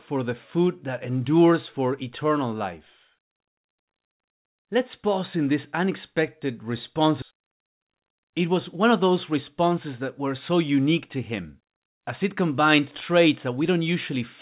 for the food that endures for eternal life. Let's pause in this unexpected response of It was one of those responses that were so unique to him, as it combined traits that we don't usually